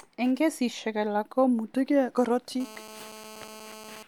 Eng' kesishek alak komutige koroito.